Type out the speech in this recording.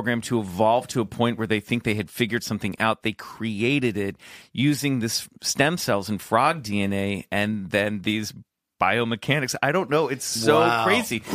program to evolve to a point where they think they had figured something out, they created it using this stem cells and frog DNA and then these biomechanics. I don't know. It's so wow. crazy.